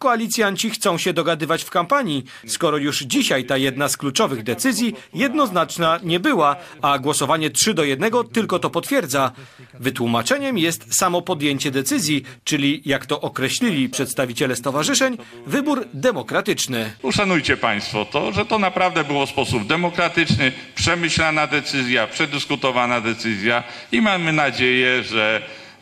koalicjanci chcą się dogadywać w kampanii, skoro już dzisiaj ta jedna z kluczowych decyzji jednoznaczna nie była, a głosowanie 3 do 1 tylko to potwierdza. Wytłumaczeniem jest samo podjęcie decyzji, czyli jak to określili przedstawiciele stowarzyszeń, wybór demokratyczny. Uszanujcie Państwo to, że to naprawdę było sposób demokratyczny, przemyślana decyzja, przedyskutowana decyzja i mamy nadzieję, że